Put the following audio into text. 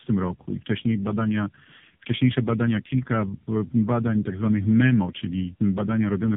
roku i wcześniej badania, wcześniejsze badania, kilka e, badań tak zwanych MEMO, czyli badania robione